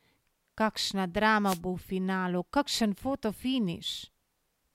Kakšna drama bo v finalu, kakšen fotofiniš!